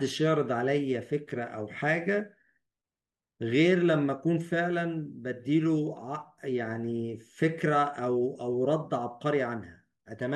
يعرض عليا فكرة أو حاجة غير لما اكون فعلا بديله ع- يعني فكره او او رد عبقري عنها اتمنى